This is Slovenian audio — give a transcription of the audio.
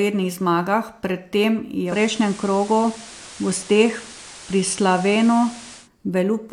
zmagah pred tem je v prejšnjem krogu v gosteh pri Slavenu Belupu